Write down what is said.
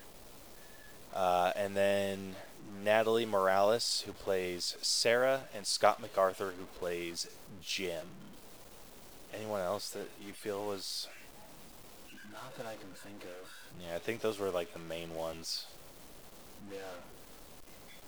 Uh, and then Natalie Morales, who plays Sarah, and Scott MacArthur, who plays Jim. Anyone else that you feel was not that I can think of. Yeah, I think those were like the main ones. Yeah.